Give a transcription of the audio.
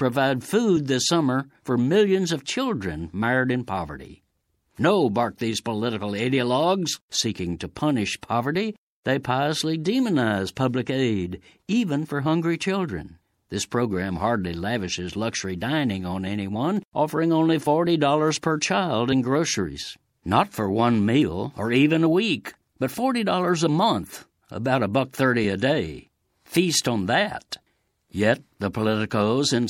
provide food this summer for millions of children mired in poverty. No, bark these political ideologues seeking to punish poverty. They piously demonize public aid, even for hungry children. This program hardly lavishes luxury dining on anyone, offering only $40 per child in groceries. Not for one meal or even a week, but $40 a month, about a buck 30 a day. Feast on that. Yet the politicos in